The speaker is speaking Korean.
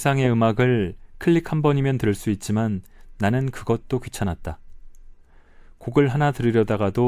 세상의 음악을 클릭 한 번이면 들을 수 있지만 나는 그것도 귀찮았다. 곡을 하나 들으려다가도